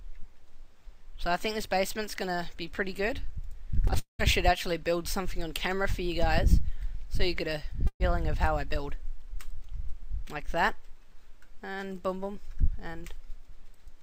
So I think this basement's gonna be pretty good. I thought I should actually build something on camera for you guys, so you get a feeling of how I build. Like that. And boom boom. And